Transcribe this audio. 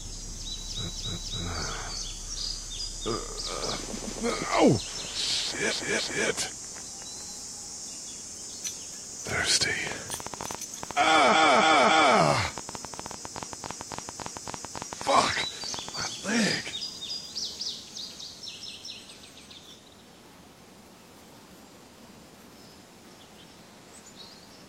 Oh, shit. Thirsty. Ah! Fuck! My leg!